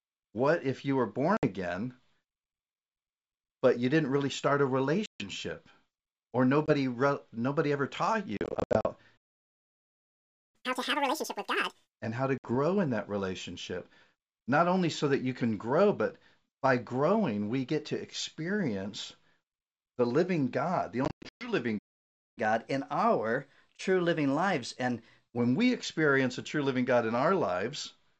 What if you were born again but you didn't really start a relationship or nobody re- nobody ever taught you about how to have a relationship with God and how to grow in that relationship not only so that you can grow but by growing we get to experience the living God the only true living God in our true living lives and when we experience a true living God in our lives